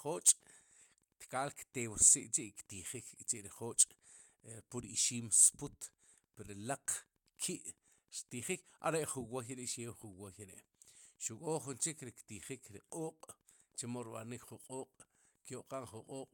jooch' tkaal ktewrsik k'chi' ktijik k'chi'ri jooch' e pur ixim sput, pri laq ki' rtijik are'jun wooy are'jun wooy xeu jun wooy ri' xuq k'o jun cgik ktijik ri q'ooq' chemo rb'anik jun qóoq' kyo'qan jun